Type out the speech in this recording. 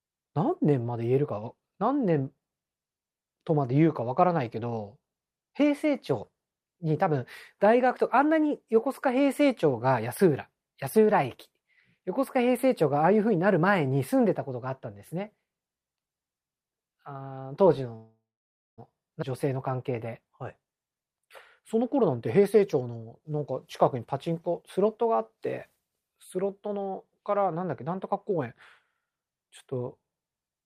何年まで言えるか、何年とまで言うかわからないけど、平成町に多分大学と、か、あんなに横須賀平成町が安浦、安浦駅、横須賀平成町がああいう風になる前に住んでたことがあったんですね。あ当時の仲女性の関係で。はい。その頃なんて平成町のなんか近くにパチンコ、スロットがあって、スロットのからなんだっけ、なんとか公園、ちょっと